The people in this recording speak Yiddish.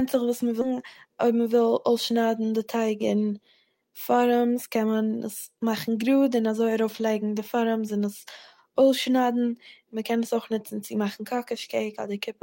זיך וואס מ'וויל אויב מ'וויל אויסשניידן די טייג אין פארעמס קען מען עס מאכן גראד, און אזוי ארויפלייגן די פארעמס, און עס אויסשניידן. מ'קען עס אויך נוצן צו מאכן קאקאש קעיק אדער